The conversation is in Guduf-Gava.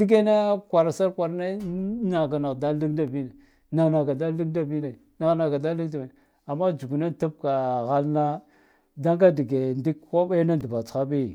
ndikene kwarasar kwarane naka nagh dagal da vin nakh naka dal dik da vine nakh naka dal dik da vine amma tsugune tibka a ghalna danga dge ndik koɓena dvatskhabi